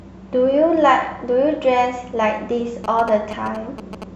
do you like do you dress like this all the time